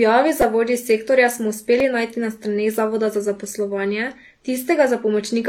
Objavi za vodji sektorja smo uspeli najti na straneh Zavoda za zaposlovanje, tistega za pomočnika